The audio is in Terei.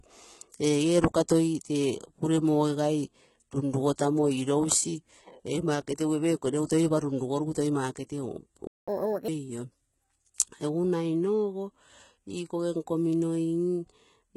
tee egee ruka, irousi ee makumo pei eiko konegu tei toi ropa runrugorugu, egu unainogo ikoge nkomino,